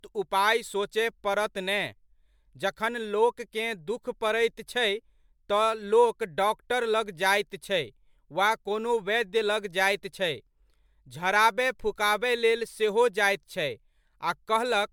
उपाय सोचय पड़त ने, जखन लोककेँ दुःख पड़ैत छै, तऽ लोक डॉक्टर लग जाइत छै वा कोनो वैद्य लग जाइत छै, झड़ाबय फुकाबयलेल सेहो जाइत छै, आ कहलक